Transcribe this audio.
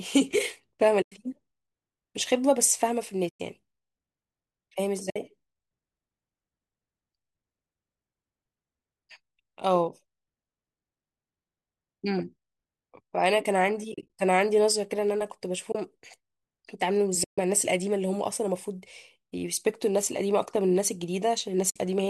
فاهمه فيه مش خبره بس فاهمه في الناس يعني فاهم ازاي اه امم فانا كان عندي كان عندي نظره كده ان انا كنت بشوفهم بيتعاملوا ازاي مع الناس القديمه اللي هم اصلا المفروض يريسبكتوا الناس القديمه اكتر من الناس الجديده عشان الناس القديمه هي